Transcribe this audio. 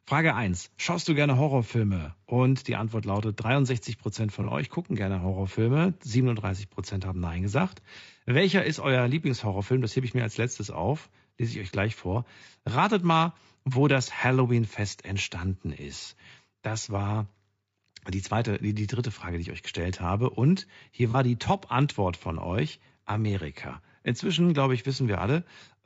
Frage eins: Schaust du gerne Horrorfilme? Und die Antwort lautet, 63% Prozent von euch gucken gerne Horrorfilme, 37% Prozent haben Nein gesagt. Welcher ist euer Lieblingshorrorfilm? Das hebe ich mir als letztes auf, lese ich euch gleich vor. Ratet mal, wo das Halloween-Fest entstanden ist. Das war die zweite, die, die dritte Frage, die ich euch gestellt habe. Und hier war die Top-Antwort von euch: Amerika. Inzwischen, glaube ich, wissen wir alle,